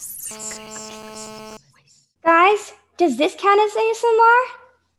Does this count as ASMR?